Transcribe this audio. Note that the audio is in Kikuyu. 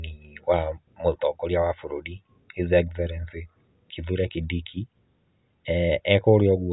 wa mũtongoria wa bũrũri His Excellency Kithure Kindiki, ekũrĩa ũguo